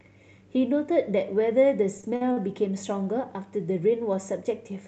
he noted that whether the smell became stronger after the rain was subjective